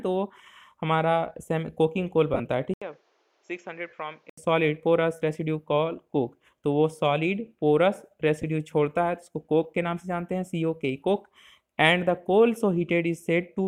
तो हमारा same coking coal बनता है ठीक है 600 from a solid porous residue call coke तो वो सॉलिड पोरस रेसिड्यू छोड़ता है उसको तो कोक के नाम से जानते हैं C O K coke and the coal so heated is said to